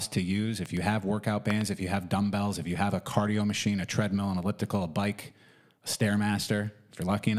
to use, if you have workout bands, if you have dumbbells, if you have a cardio machine, a treadmill, an elliptical, a bike, a Stairmaster, if you're lucky